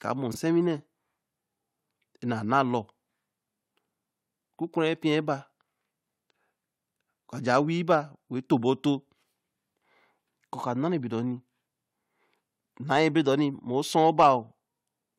nāa na lor, kuku na eppiyeba ka jaā wo to ba to kuka na re bo dor na yin bo dor O-suo baer